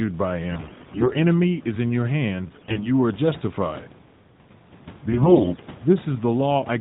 by him, your enemy is in your hands, and you are justified. Behold, this is the law I